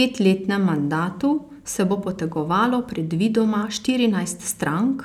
petletnem mandatu se bo potegovalo predvidoma štirinajst strank,